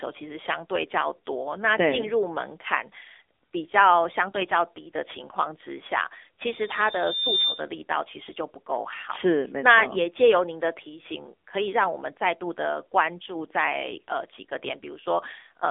手其实相对较多，那进入门槛。比较相对较低的情况之下，其实他的诉求的力道其实就不够好。是，那也借由您的提醒，可以让我们再度的关注在呃几个点，比如说